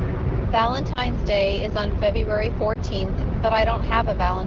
Valentine's Day is on February fourteenth, but I don't have a